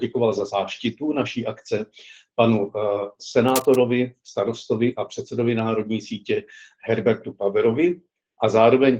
poděkoval za záštitu naší akce panu eh, senátorovi, starostovi a předsedovi Národní sítě Herbertu Paverovi a zároveň